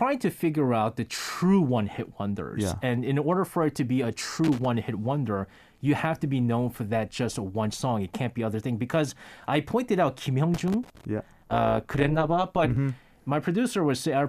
trying to figure out the true one hit wonders. Yeah. And in order for it to be a true one hit wonder, you have to be known for that just one song. It can't be other thing because I pointed out Kim Hyung Jung, yeah, uh, 그랬나봐, but. Mm-hmm. My producer was our